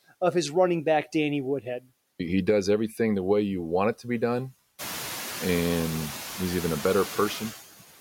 of his running back, Danny Woodhead. He does everything the way you want it to be done, and he's even a better person.